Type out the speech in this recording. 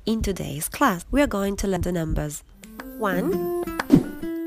In today's class, we are going to learn the numbers 1,